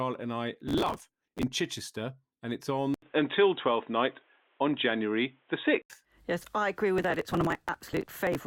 Charlotte and I love in Chichester, and it's on until Twelfth Night on January the 6th. Yes, I agree with that. It's one of my absolute favourites,